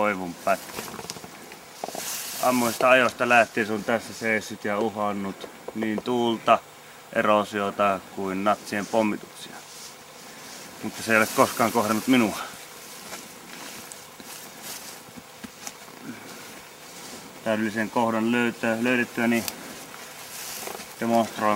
pätkä. Ammoista ajoista lähtien sun tässä seissyt ja uhannut niin tuulta, erosiota kuin natsien pommituksia. Mutta se ei ole koskaan kohdannut minua. Täydellisen kohdan löytää, löydettyä, niin demonstroin